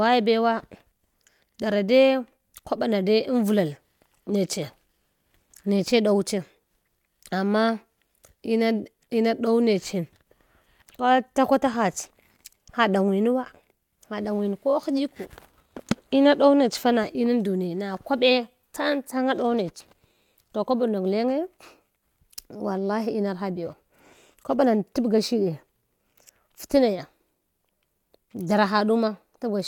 vaya bewa dara de kwaɓana dai anvlal neche neche dowche amma inadina dow neche kwata kwata hats ha dangwinuwa ha dangwinko hiɗiku ina ɗow nech fa na ina duni na kwaɓe tsangtsanga ɗow nech toh kwabina gulenga wallahi marha bewa kwaɓana tabga shiɗa fitna ya dara haduma tabga